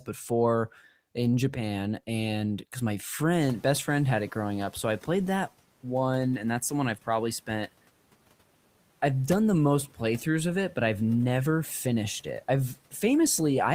but four in Japan, and because my friend, best friend, had it growing up, so I played that one, and that's the one I've probably spent I've done the most playthroughs of it, but I've never finished it. I've famously I